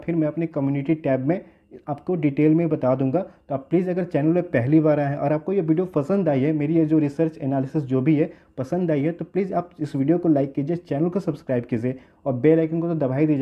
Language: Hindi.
फिर मैं अपनी कम्युनिटी टैब में आपको डिटेल में बता दूंगा तो आप प्लीज़ अगर चैनल पर पहली बार आए हैं और आपको ये वीडियो पसंद आई है मेरी ये जो रिसर्च एनालिसिस जो भी है पसंद आई है तो प्लीज़ आप इस वीडियो को लाइक कीजिए चैनल को सब्सक्राइब कीजिए और बेल आइकन को तो दबा ही दीजिएगा